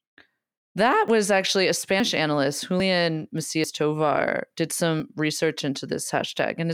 that was actually a Spanish analyst, Julian Macias Tovar, did some research into this hashtag, and